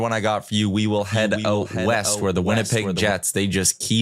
one I got for you. We will head out west where the Winnipeg Jets they just keep